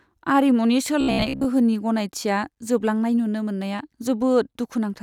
आरिमुनि सोलायनाय गोहोनि गनायथिया जोबलांनाय नुनो मोन्नाया जोबोद दुखुनांथाव।